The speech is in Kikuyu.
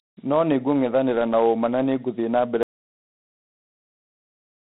No nĩngũng'ethanĩra na ũma na nĩngũthiĩ na mbere